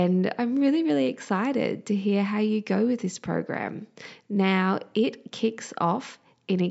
And I'm really, really excited to hear how you go with this program. Now, it kicks off in